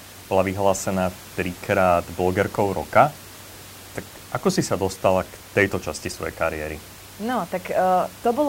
bola vyhlásená trikrát blogerkou roka. Tak ako si sa dostala k tejto časti svojej kariéry? No, tak uh, to bolo